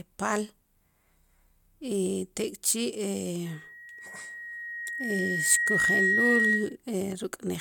paal tek'chi' xkujeluul e ruk'